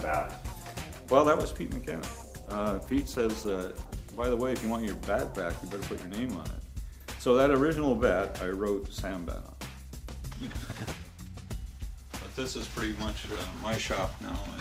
Bat? Well, that was Pete McKenna. Uh, Pete says, uh, by the way, if you want your bat back, you better put your name on it. So that original bat, I wrote Sam Bat on. but this is pretty much uh, my shop now,